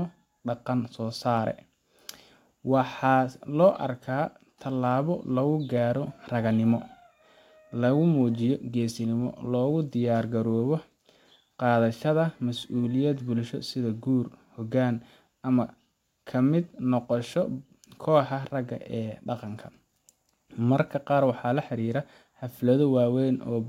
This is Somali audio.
dhaqan oo sare. Waxaa loo arkaa tallaabo lagu gaaro ragannimo, lagu muujiyo geesinimo, looguna diyaar garoobo qaadashada masuuliyad bulsho sida guur, hoggaan ama ka mid noqoshada kooxaha ragga ee dhaqanka. Mararka qaar waxaa lala xiriiriyaa xaflado waaweyn oo